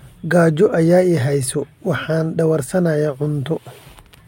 Gaajo ayaa i haysa, waxaan dawarsanayaa cunto.